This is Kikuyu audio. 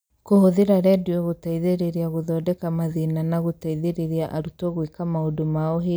Kũhũthĩra redio gũteithĩrĩria gũthondeka mathĩĩna na gũteithĩrĩria arutwo gwĩka maũndũ mao